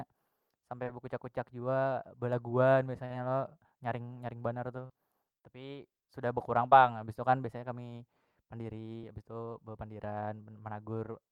sampai bekuciak- kuciak jua belaguan biasanya lo nyaring- nyaring banar tu tapi sudah bekurang pang habis tu kan biasanya kami panderi bistu bepandiran men menagur